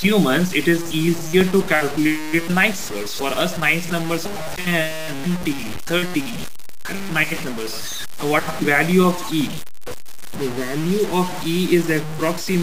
humans, it is easier to calculate nice numbers. For us, nice numbers are 10, 20, 30, nice numbers. Now, what the value of E? The value of E is approximately